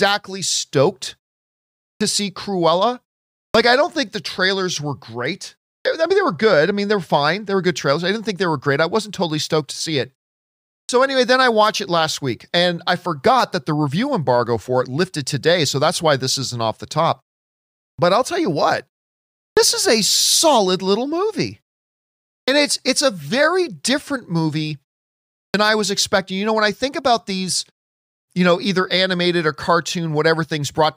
exactly stoked to see Cruella. Like, I don't think the trailers were great. They, I mean, they were good. I mean, they were fine. They were good trailers. I didn't think they were great. I wasn't totally stoked to see it. So anyway, then I watch it last week, and I forgot that the review embargo for it lifted today, so that's why this isn't off the top. But I'll tell you what, this is a solid little movie, and it's it's a very different movie than I was expecting. You know, when I think about these, you know, either animated or cartoon, whatever things brought